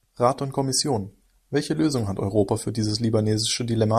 Rat und Kommission, welche Lösung hat Europa für dieses libanesische Dilemma